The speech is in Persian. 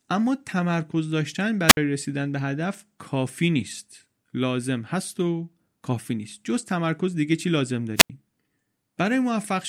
اما تمرکز داشتن برای رسیدن به هدف کافی نیست لازم هست و کافی نیست جز تمرکز دیگه چی لازم داریم برای موفق